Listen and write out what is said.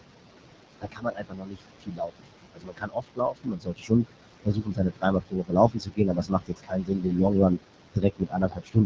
Da kann man einfach noch nicht viel laufen. Also man kann oft laufen, man sollte schon versuchen, seine dreimal pro Woche laufen zu gehen, aber es macht jetzt keinen Sinn, den Long Run direkt mit anderthalb Stunden